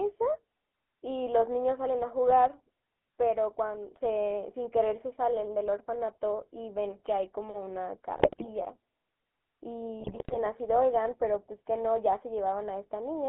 y los niños salen a jugar, pero cuando se, sin querer se salen del orfanato y ven que hay como una carretilla. Y dicen así de, oigan, pero pues que no, ya se llevaron a esta niña